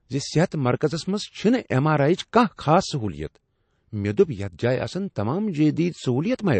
ز صحت مرکزس منز چھنہٕ ایم آر آیی ہٕچ کانٛہہ خاص سہولت مےٚ دوٚپ یتھ جایہ آسن تمام جدید سہولیات